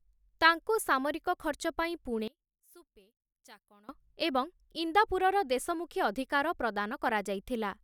ତାଙ୍କୁ ସାମରିକ ଖର୍ଚ୍ଚ ପାଇଁ ପୁଣେ, ସୁପେ, ଚାକଣ ଏବଂ ଇନ୍ଦାପୁରର ଦେଶମୁଖୀ ଅଧିକାର ପ୍ରଦାନ କରାଯାଇଥିଲା